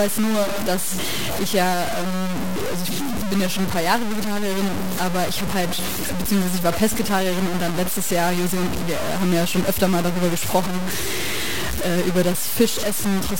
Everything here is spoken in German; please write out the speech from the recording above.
weiß nur, dass ich ja, ähm, also ich bin ja schon ein paar Jahre Vegetarierin, aber ich habe halt, beziehungsweise ich war Pestgetarierin und dann letztes Jahr, Josi und wir äh, haben ja schon öfter mal darüber gesprochen, äh, über das Fischessen, trotz